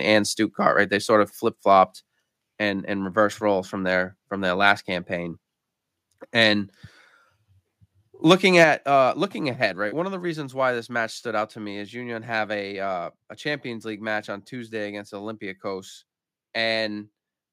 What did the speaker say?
and Stuttgart, right? They sort of flip flopped and and reverse roles from their from their last campaign. And looking at uh, looking ahead, right? One of the reasons why this match stood out to me is Union have a uh, a Champions League match on Tuesday against Olympiacos, and